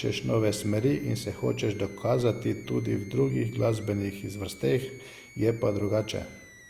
iščeš nove smeri in se hočeš dokazati tudi v drugih glasbenih zvrsteh, je pa drugače.